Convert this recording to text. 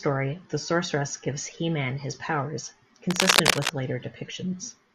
story, the Sorceress gives He-Man his powers, consistent with later depictions.